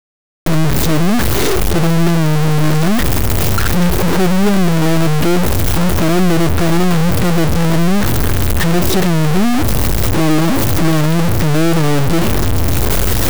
makĩria kĩrĩa marathomera na kuhũthia maũndũ ũgakora mũrũtwo no ahote gũthoma arĩ kĩrathi na no nĩ araruta wĩra ũngĩ